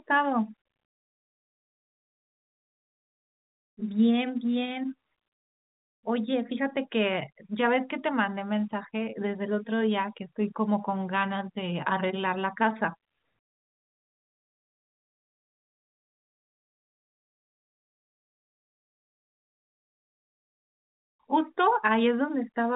estado? Bien, bien. Oye, fíjate que ya ves que te mandé mensaje desde el otro día que estoy como con ganas de arreglar la casa. Justo ahí es donde estaba